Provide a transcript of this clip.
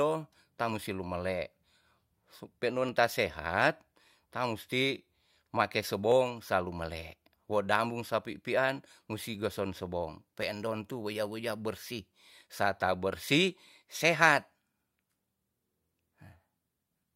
ta musti lumelek su pe'ndon ta sehat ta musti make sebong salu melek wo dambung sapi pi an musi goson sebong pe'ndon tu weya weya bersih sa ta bersih sehat ha udah